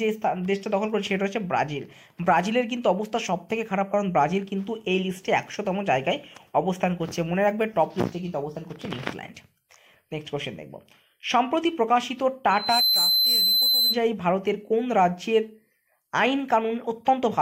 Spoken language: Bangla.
যে স্থান দেশটা দখল করেছে সেটা হচ্ছে ব্রাজিল ব্রাজিলের কিন্তু অবস্থা সব থেকে খারাপ কারণ ব্রাজিল কিন্তু এই লিস্টে একশোতম জায়গায় অবস্থান করছে মনে রাখবে টপ লিস্টে কিন্তু অবস্থান করছে নিউজিল্যান্ড নেক্সট কোশ্চেন দেখব সম্প্রতি প্রকাশিত টাটা ট্রাস্টের রিপোর্ট অনুযায়ী ভারতের কোন রাজ্যের আইন কানুন অত্যন্ত